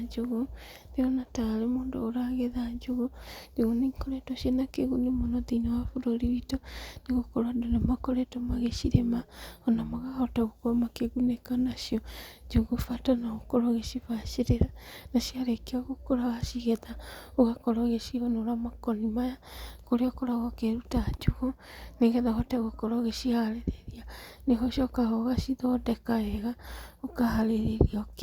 njũgũ, ndĩrona tarĩ mũndũ ũragetha njũgũ. Njũgũ nĩ ikoretwo ciĩna kĩguni mũno thĩiniĩ wa bũrũri witũ, nĩgũkorwo andũ nĩ makoretwo magĩcirĩma ona magahota gũkorwo makĩgunĩka nacio. Njũgũ bata no ũkorwo ũgĩcibacĩrĩra, na ciarĩkia gũkũra wacigetha ũgakorwo ũgĩciũnũra makoni maya, kũrĩa ũkoragwo ũkĩruta njũgũ, nĩgetha ũhote gũkorwo ũgĩciharĩrĩria. Nĩ ũcokaga ũgacithondeka wega, ũharĩrĩrĩa